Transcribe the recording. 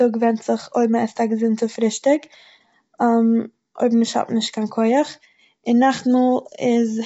טאג ווענדט זיך אויב מ'עסט א געזונטע פרישטאג אויב נישט האט מען נישט קיין כח, און נאכטמאהל איז